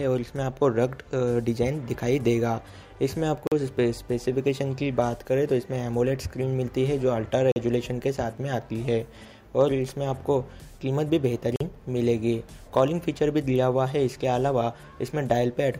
और इसमें आपको रग्ड डिज़ाइन दिखाई देगा इसमें आपको स्पे, स्पेसिफिकेशन की बात करें तो इसमें एमोलेट स्क्रीन मिलती है जो अल्ट्रा रेजुलेशन के साथ में आती है और इसमें आपको कीमत भी बेहतरीन मिलेगी कॉलिंग फीचर भी दिया हुआ है इसके अलावा इसमें डायल पैड